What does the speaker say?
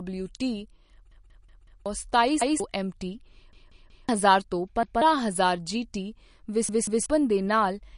DWT ਪੱਚੀ ਸੌ ਸਤਾਈ ਸੌ ਐੱਮਟੀ, ਬਾਰਾਂ ਹਜ਼ਾਰ ਤੋਂ ਪੰਦਰਾਂ ਹਜ਼ਾਰ ਜੀਟੀ ਵਿਸਥਾਪਨ ਦੇ ਨਾਲ